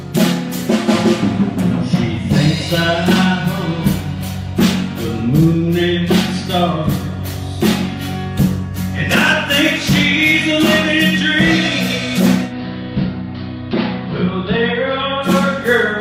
She thinks I own The moon and the stars